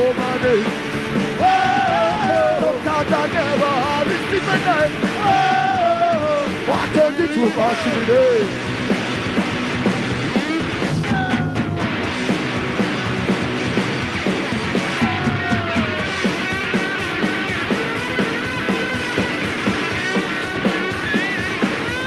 my name. Oh, sometimes I never hardly speak my name. Oh, I turned into a Martian today.